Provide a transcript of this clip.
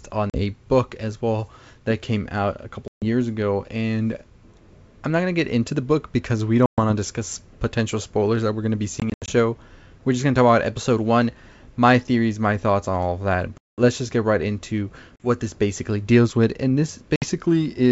on a book as well that came out a couple years ago. And I'm not going to get into the book because we don't want to discuss potential spoilers that we're going to be seeing in the show. We're just going to talk about episode one, my theories, my thoughts on all of that. let's just get right into what this basically deals with. And this basically